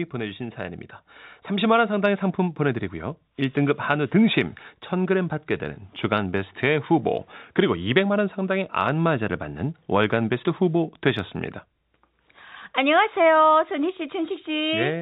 보내주신 사연입니다. 30만 원 상당의 상품 보내드리고요. 1등급 한우 등심 1000g 받게 되는 주간 베스트의 후보 그리고 200만 원 상당의 안마자를 받는 월간 베스트 후보 되셨습니다. 안녕하세요. 선희 씨, 춘식 씨. 네.